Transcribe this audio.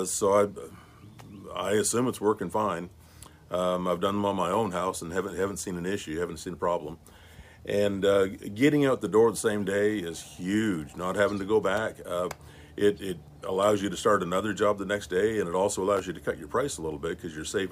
so I, I assume it's working fine. Um, I've done them on my own house and haven't, haven't seen an issue, haven't seen a problem. And uh, getting out the door the same day is huge. Not having to go back, uh, it, it allows you to start another job the next day, and it also allows you to cut your price a little bit because you're saving